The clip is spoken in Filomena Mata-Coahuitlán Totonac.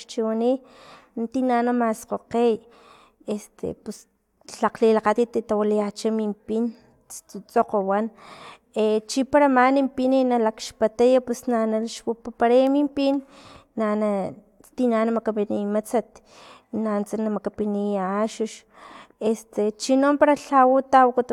chiwani, tina na maskgokgey este pus tlak lilakgatit tawilayacha min pin stsutsokg wan chipara mani pin na laxpataya pus na xpupuparaya min pin, nana stina na makapiniy matsat, nanutsa na makapiniy axux este chino para lhau tawakutun